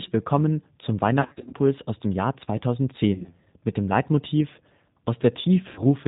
willkommen zum Weihnachtsimpuls aus dem Jahr 2010 mit dem Leitmotiv Aus der Tiefe rufe